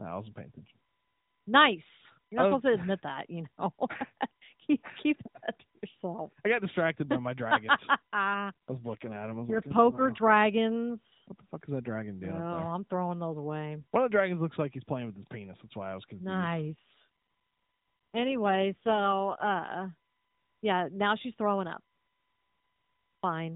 No, I wasn't paying attention. Nice. You're not was... supposed to admit that, you know. keep keep that to yourself. I got distracted by my dragons. I was looking at them. I was Your like, poker oh, dragons. What the fuck is that dragon doing? Oh, up there? I'm throwing those away. One of the dragons looks like he's playing with his penis. That's why I was confused. Nice. Anyway, so uh yeah, now she's throwing up. Fine.